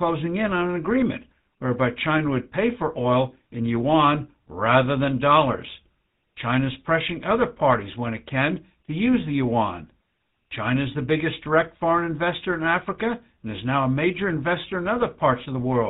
closing in on an agreement whereby China would pay for oil in yuan rather than dollars. China is pressuring other parties when it can to use the yuan. China is the biggest direct foreign investor in Africa and is now a major investor in other parts of the world.